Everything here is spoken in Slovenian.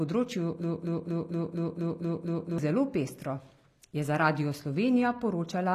področju zelo pestro, je za Radio Slovenija poročala